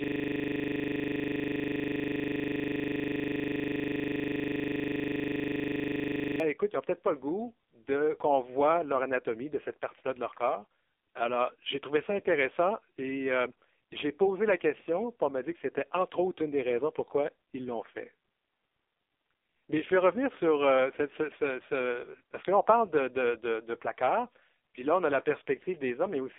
écoute, ils n'ont peut-être pas le goût de qu'on voit leur anatomie de cette partie-là de leur corps. Alors, j'ai trouvé ça intéressant et euh, j'ai posé la question pour me dire que c'était entre autres une des raisons pourquoi ils l'ont fait. Mais je vais revenir sur euh, ce, Parce que là, on parle de, placard, puis là, on a la perspective des hommes, mais aussi